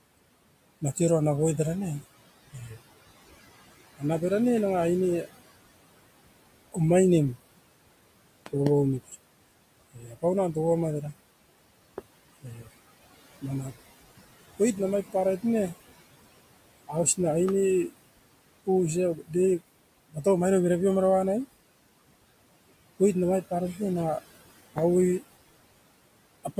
matirau naboit era ne e, anavera nanga ini umainim koauaumit era. E apaun nuan tuau mait era, e manap oit nanoit parait ne aus na ini kusiodep batau omain o tera pium era wan nai, oit namait parapi nanga paui apaun